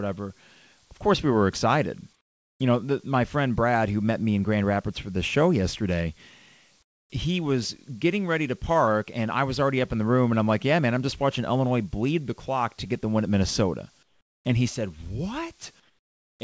whatever, of course we were excited. You know, the, my friend Brad, who met me in Grand Rapids for the show yesterday, he was getting ready to park, and I was already up in the room, and I'm like, "Yeah, man, I'm just watching Illinois bleed the clock to get the win at Minnesota." And he said, "What?"